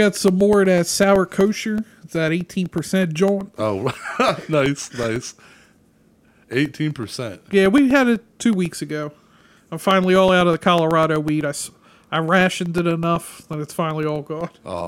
got some more of that sour kosher. It's that 18% joint. Oh, nice, nice. 18%. Yeah, we had it two weeks ago. I'm finally all out of the Colorado weed. I, I rationed it enough that it's finally all gone. Oh,